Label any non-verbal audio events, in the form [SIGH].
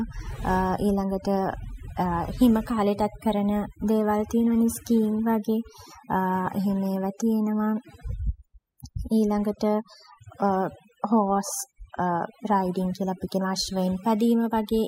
ඊළගට [HESITATION] හිම කාලෙටත් කරන ඒවා තියෙනවනේ ස්කීන් වගේ. එහෙම ඒවා තියෙනවා. ඊළගට [HESITATION] හෝස් [HESITATION] රයිඩින් කියල අපි කියනවා [HESITATION] අශ්වයින් පැදීම වගේ